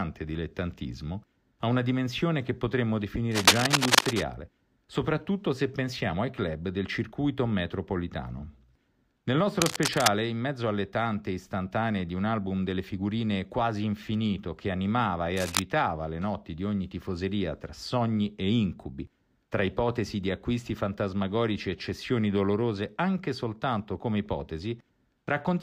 dilettantismo, ha una dimensione che potremmo definire già industriale, soprattutto se pensiamo ai club del circuito metropolitano. Nel nostro speciale, in mezzo alle tante istantanee di un album delle figurine quasi infinito che animava e agitava le notti di ogni tifoseria tra sogni e incubi, tra ipotesi di acquisti fantasmagorici e cessioni dolorose anche soltanto come ipotesi, raccontiamo